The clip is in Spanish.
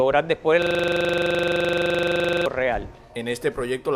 lograr después real. En este proyecto